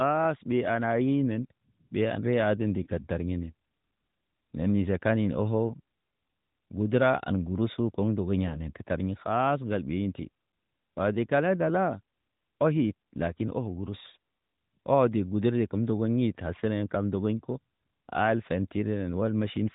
kaas ɓi ana hinen. Ɓe an riyade ndi kadad. Tar yinen iza kani ne oho, gudra an gurusu koŋ ndogo ya̰ ne de tar ɲi ka. Ka has gal ɓi inti, adi kale dala, ɔhit lakin ɔhɔ gurus. Ɔ de gudure de kem ndogo ɲine ta senen kam ndogoɲ ko. Al fḛtire ne wal maʃin